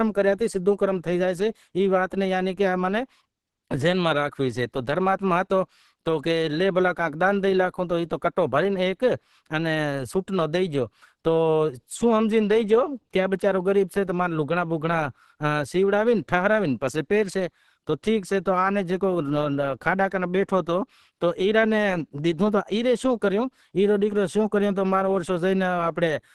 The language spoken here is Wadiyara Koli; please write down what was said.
کراں تو سدہو تھے زائے۔ ای وات ناں ایناں ذہن میں راکھی ساں تو دھرماتما کیدہو ڈان دیو تو ای کنٹو بھرے سٹ رو ڈئی گیو او شوں ہمزے ڈئی گیو کہ وچارو گریب سے تو لگڑا بگڑا ٹھراوے سیوڑائے پسے پہرشے تو ٹھیک سے جکو کھاڈا کن بیٹھو تو ای ڈیدہو کہ شوں کریو کہ